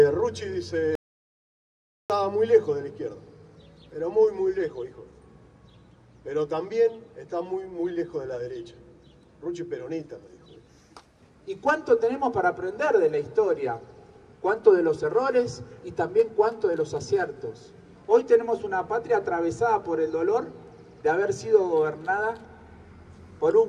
Rucci dice, estaba muy lejos de la izquierda, pero muy, muy lejos, hijo pero también está muy, muy lejos de la derecha. Ruchi peronista, me dijo. ¿Y cuánto tenemos para aprender de la historia? ¿Cuánto de los errores y también cuánto de los aciertos? Hoy tenemos una patria atravesada por el dolor de haber sido gobernada por un